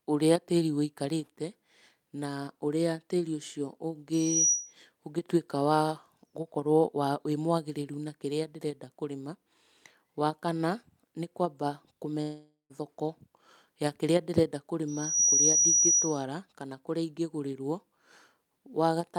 ũrĩa tĩri wĩikarĩte, na ũrĩa tĩri ũcio ũngĩtuĩka wa gũkorwo wa wĩ mwagĩrĩru na kĩrĩa ndĩrenda kũrĩma. Wa kana, nĩ kwamba kũmenya thoko ya kĩrĩa ndĩrenda kũrĩma kũrĩa ndingĩtwara kana kũrĩa ingĩgũrĩrwo. Wa